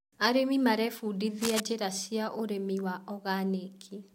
Arĩmi marebundithia njĩra cia ũrĩmĩ wa oganĩki.